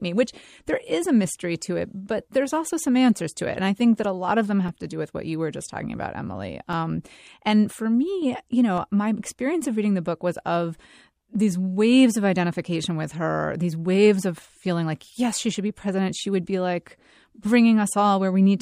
me? Which there is a mystery to it, but there's also some answers to it. And I think that a lot of them have to do with what you were just talking about, Emily. Um, and for me, you know, my experience of reading the book was of these waves of identification with her, these waves of feeling like, yes, she should be president. She would be like bringing us all where we need